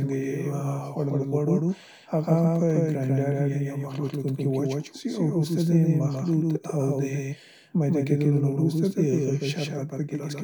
مونګه یې خوړل غواړو هغه په ګرندر یا یو مخلوط کن کې واچول څي او وروسته د مخلوط اود میده کیدلو نه وروسته د هغه شربت په ګیلاس